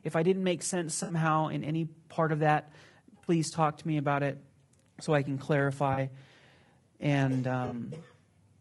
If I didn't make sense somehow in any part of that, please talk to me about it so I can clarify. And. Um,